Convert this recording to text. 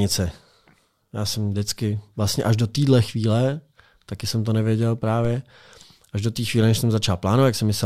dálnice. Já jsem vždycky, vlastně až do téhle chvíle, taky jsem to nevěděl právě, až do té chvíle, než jsem začal plánovat, jak jsem myslel